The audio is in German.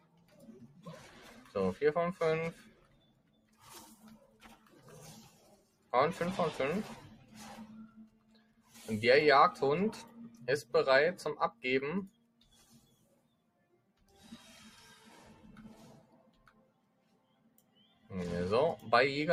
So, 4 von 5. Und 5 von 5. Und der Jagdhund ist bereit zum Abgeben. So, bei Jäger